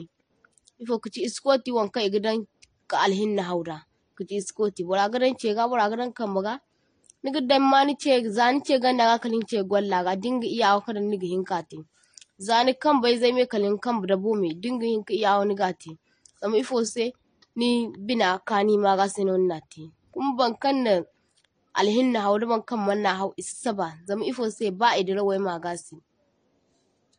Ifokachi iskoti waŋkaŋ igadaŋ ka alhinni hauda kachi iskoti, baragadaŋ chega, boragadaŋ kambaga nigadaŋma niche zaniche gaŋdaga kalin che gwallaga dinga iyawa kadaŋ nigihin kate zaŋi kambaizaime kalin Kamba dabo me, dingihinka iyawa negate, zam ifose nibina kani magase se nimate kumaa baŋkaŋna alhinni hau da baŋkaŋ maŋna hau isi saba zam ifose ba idirawai magase.